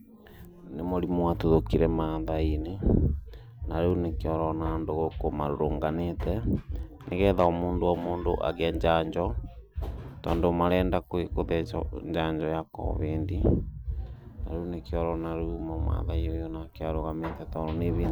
Nĩ mũrimũ watuthũkire Maathai-inĩ, narĩũ nĩkĩo ũrona andũ gũkũ marũrũnganĩte, nĩgetha o mũndũ agĩe njanjo, tondũ marenda gũthecwo njanjo ya Covid, na rĩu nĩkĩo ũrona Maathai ũyũ nake arũgamĩte tondũ nĩ ihinda